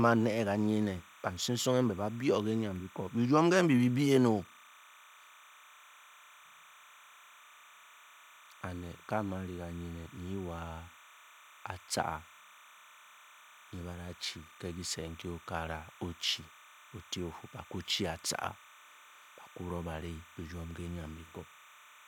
a’ma’ néé ka nyi éné basisónge nbé bá byi-o kɔ biko, byirum ke nbi-bi-o éné a’néé ká ma ri kangi éné nyi wa a|ca nyi ba’da chi ke kyise nki okagara o|chi oti ofu ba’ku chi a|ca ba ku ro bari byrium ke enyam byiko